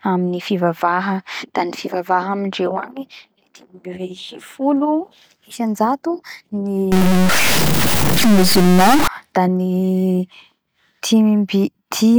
amin'ny fivavaha. Da ny fivavaha amindreo agny da gny dimy amby sivy folo isanjato ny Musulman da ny dimy amby- dimy